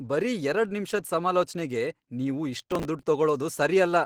ಬರೀ ಎರಡ್ ನಿಮ್ಷದ್ ಸಮಾಲೋಚ್ನೆಗೆ ನೀವು ಇಷ್ಟೊಂದ್ ದುಡ್ಡ್ ತೊಗೊಳೋದ್ ಸರಿ ಅಲ್ಲ.